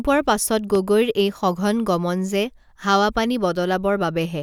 পোৱাৰ পাছত গগৈৰ এই সঘন গমন যে হাৱা পানী বদলাবৰ বাবেহে